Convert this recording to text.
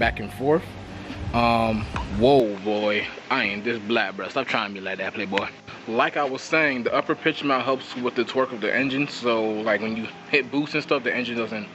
back and forth. Um, whoa boy, I ain't this black bro, stop trying me like that playboy. Like I was saying, the upper pitch mount helps with the torque of the engine, so like when you hit boosts and stuff, the engine doesn't